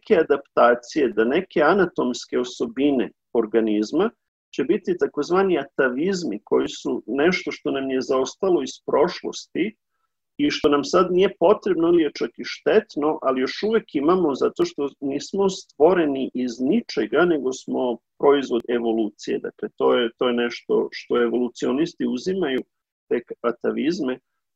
adaptacije, da neke anatomske osobine organizma će biti takozvani atavizmi koji su nešto što nam je zaostalo iz prošlosti, i što nam sad nije potrebno ili je čak i štetno, ali još uvek imamo zato što nismo stvoreni iz ničega, nego smo proizvod evolucije. Dakle, to je, to je nešto što evolucionisti uzimaju tek atavizme